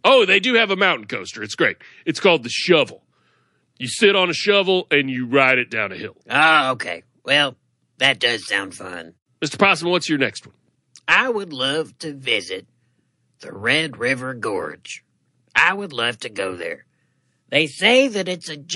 Oh, they do have a mountain coaster. It's great. It's called the shovel. You sit on a shovel and you ride it down a hill. Oh, okay. Well, that does sound fun. Mr. Possum, what's your next one? I would love to visit the Red River Gorge. I would love to go there. They say that it's a